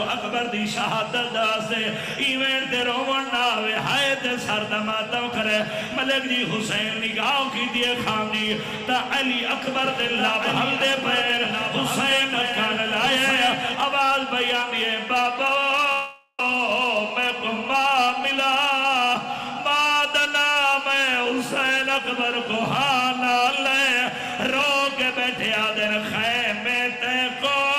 اکبر شہادت داستے ایویں دے رو سر دماتو کرے ملک جی حسین نگاہ کی دیئے خامنی تا علی اکبر دے لاب حل دے پیر حسین اکان لائے آواز بیانی ہے بابا میں کمبا ملا بادنا میں حسین اکبر کو ہاں